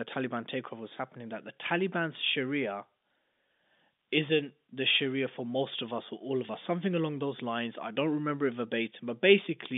Taliban takeover was happening that the Taliban's Sharia isn't the Sharia for most of us or all of us. Something along those lines. I don't remember it verbatim, but basically,